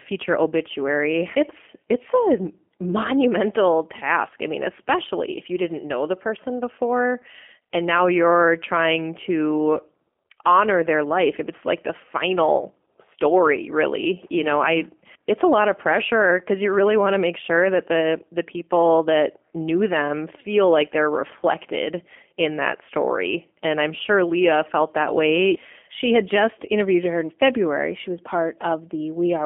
feature obituary, it's it's a monumental task. I mean, especially if you didn't know the person before and now you're trying to honor their life. it's like the final story really you know i mm-hmm. it's a lot of pressure because you really want to make sure that the the people that knew them feel like they're reflected in that story and i'm sure leah felt that way she had just interviewed her in february she was part of the we are